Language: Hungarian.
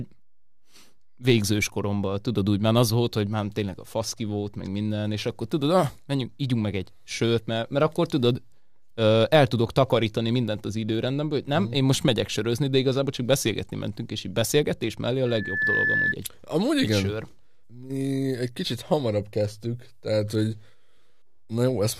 végzős koromban, tudod, úgy már az volt, hogy már tényleg a faszki volt, meg minden, és akkor tudod, ah, menjünk, ígyunk meg egy sört, mert, mert akkor tudod, el tudok takarítani mindent az időrendemből, hogy nem, mm. én most megyek sörözni, de igazából csak beszélgetni mentünk, és így beszélgetés mellé a legjobb dolog amúgy egy, amúgy egy igen. sör. Mi egy kicsit hamarabb kezdtük, tehát, hogy na jó, ezt,